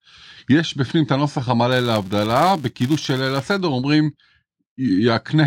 יש בפנים את הנוסח המלא להבדלה, בקידוש של ליל הסדר אומרים יקנהז,